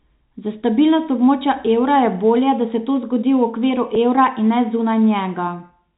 Za stabilnost območja evra je bolje, da se to zgodi v okviru evra in ne zunaj njega.